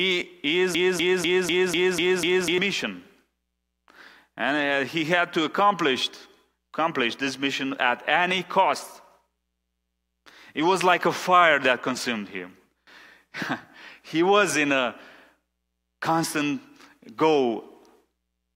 he is mission. And uh, he had to accomplish, accomplish this mission at any cost. It was like a fire that consumed him. he was in a constant go